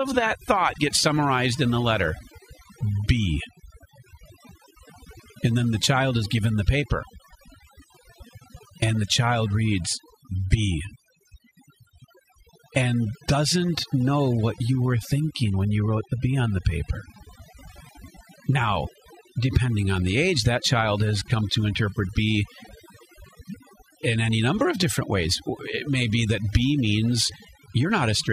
of that thought gets summarized in the letter B. And then the child is given the paper and the child reads B and doesn't know what you were thinking when you wrote the B on the paper. Now, depending on the age, that child has come to interpret B in any number of different ways. It may be that B means you're not a straight